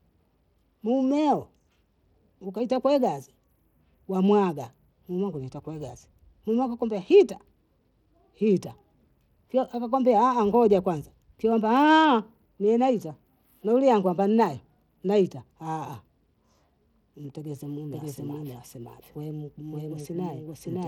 mmo ukaitakwe gazi wamwaga, ungu ntakwegaza, wamwaga kwamba hita, hita kio akakwambia ngoja kwanza, kyomba wemaita, nauliambangwa naye naita, umtegeze mume asemavyo, we asemaye